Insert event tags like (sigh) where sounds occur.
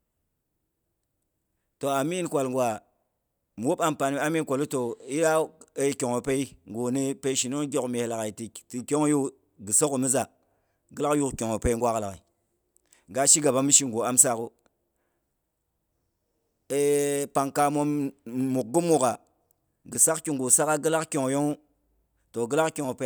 Toh amin kwalgwa, mi wop ampani mi amin kwalu toh iya kyongha pei gu ni pei shirung gyok me laggha ti kyonghoi yu, ghi soghe mi za. Ghilak yuk kyonghai pei gwaak laghai. Ga shi gaba mi shi gwu amsaak gu. (hesitation) pang kaamom mukga mukga, ghi saak kigu sagha gilak kyong hoiyonghu toh gilak kyonghei pei